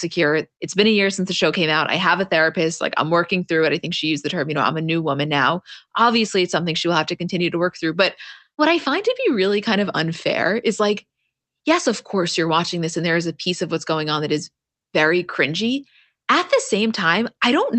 insecure. It's been a year since the show came out. I have a therapist. Like I'm working through it. I think she used the term, you know, I'm a new woman now. Obviously, it's something she will have to continue to work through. But what I find to be really kind of unfair is like, yes, of course, you're watching this and there is a piece of what's going on that is very cringy. At the same time, I don't